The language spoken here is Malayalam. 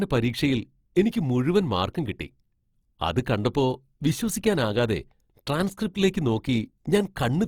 പരീക്ഷയിൽ എനിക്കു മുഴുവൻ മാർക്കും കിട്ടി. അതു കണ്ടപ്പോ വിശ്വസിക്കാനാകാതെ ട്രാൻസ്ക്രിപ്റ്റിലേക്ക് നോക്കി ഞാൻ കണ്ണു